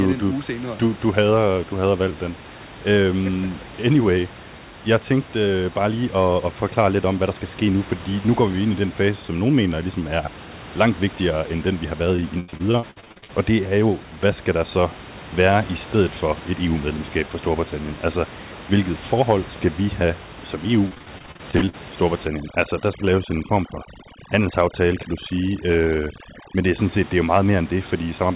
igen du, en du, uge senere. Du, du, hader, du hader valgt den. Øhm, anyway, jeg tænkte øh, bare lige at, at forklare lidt om, hvad der skal ske nu, fordi nu går vi ind i den fase, som nogen mener ligesom er langt vigtigere end den, vi har været i indtil videre. Og det er jo, hvad skal der så være i stedet for et EU-medlemskab for Storbritannien? Altså, hvilket forhold skal vi have som EU til Storbritannien? Altså, der skal laves en form for handelsaftale, kan du sige. Øh, men det er sådan set det er jo meget mere end det, fordi samarbejdet